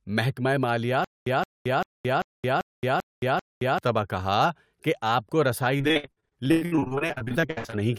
محکمہ مالیات مرتبہ کہا کہ آپ کو رسائی دیں لیکن انہوں نے ابھی تک ایسا نہیں